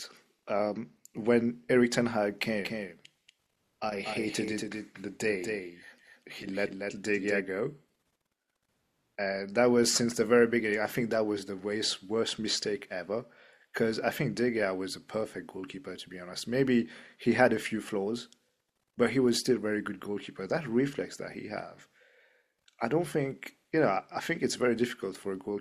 Um, when Eric Ten Hag came, I hated it the day he let De Gea go. And that was since the very beginning. I think that was the worst, worst mistake ever. Because I think De Gea was a perfect goalkeeper, to be honest. Maybe he had a few flaws, but he was still a very good goalkeeper. That reflex that he have, I don't think, you know, I think it's very difficult for a